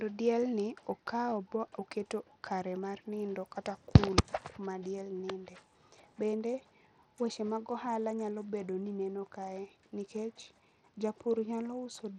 dielni oketo kare mar nindo kata kul ma diel ninde. Bende weche mag ohala nyalo bedo nio neno kae nikech japur nyalo uso